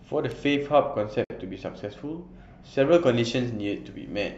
for the faith hub concept to be successful several conditions near to be met